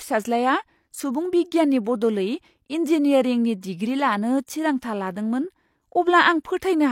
फिसाज्लाया सुबुं बिगियाननि बदलै इंजीनियारिंनि डिग्री लानो थिरांथा लादोंमोन, अब्ला आं फोथायनो